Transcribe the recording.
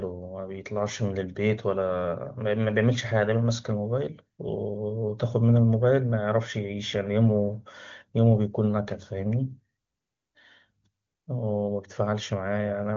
وما بيطلعش من البيت ولا ما ما بيعملش حاجة دايما ماسك الموبايل و- وتاخد منه الموبايل ما يعرفش يعيش يعني يومه يومه بيكون نكد فاهمني هو ما بيتفاعلش معايا انا